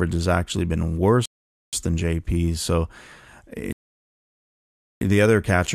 has actually been worse than JP's. So the other catcher